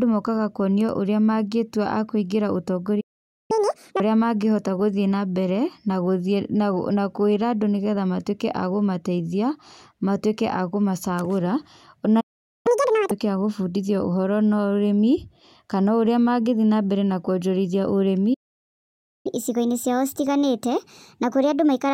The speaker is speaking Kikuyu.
mokaga kuonio ũrĩa mangĩtua akũingĩra ũtongoria-inĩ noria mangĩhota gũthiĩ nambere, na gũthiĩ na kwĩra andũ nĩgetha matuĩke agũmateithia matuĩke a kũmacagũra. Ona ningĩ andũ nomatwĩke a gũbundithio ũhoro na ũrĩmi, kana ũrĩa mangĩthiĩ na mbere na kwonjorithia ũrĩmi icigo-inĩ ciao citiganĩte. Na kũrĩa andũ maikaraga